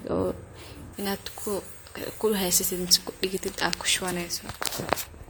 inaad kuhaysatit mise kudigatitaad kushuwanyso.